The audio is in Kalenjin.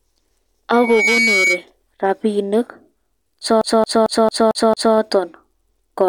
f